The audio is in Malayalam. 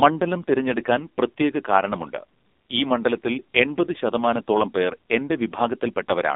മണ്ഡലം തിരഞ്ഞെടുക്കാൻ പ്രത്യേക കാരണമുണ്ട് ഈ മണ്ഡലത്തിൽ എൺപത് ശതമാനത്തോളം പേർ എന്റെ വിഭാഗത്തിൽപ്പെട്ടവരാണ്